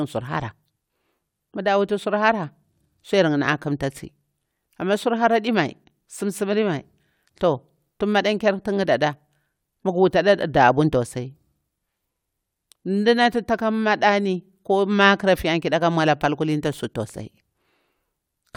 sur hara mah ɗah wutur sur hara suyar ngani a ƙumtasi amah sur hara adi mai simsimri mai. Toh tin madan kyar tin ngada dah magu wutida ɗah abuu tausai. Ndah nati taka maɗani ko nmakar, ka nmulah pal kilini ta sur tausayi,